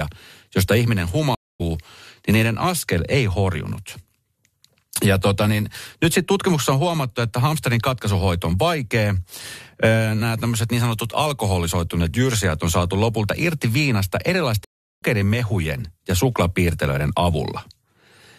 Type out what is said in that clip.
josta ihminen humaltuu – niin niiden askel ei horjunut. Ja tota niin, nyt sitten tutkimuksessa on huomattu, että hamsterin katkaisuhoito on vaikea. Nämä tämmöiset niin sanotut alkoholisoituneet jyrsijät on saatu lopulta irti viinasta erilaisten sokerimehujen ja suklapiirtelöiden avulla.